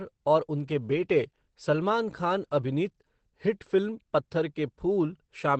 और उनके बेटे सलमान खान अभिनीत हिट फ़िल्म पत्थर के फूल शामिल